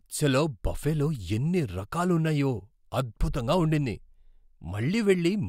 మత్స్యలో బఫేలో ఎన్ని రకాలు ఉన్నాయో, అద్భుతంగా ఉండింది! మళ్ళీ వెళ్ళి